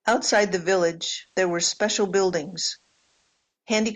Outside the village there were special buildings - handicraft